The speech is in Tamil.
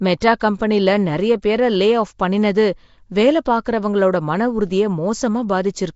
மெட்டா கம்பெனில நிறைய பேரை லே ஆஃப் பண்ணினது, வேலை பார்க்கறவங்களோட மன உறுதிய மோசமா பாதிச்சிருக்கு.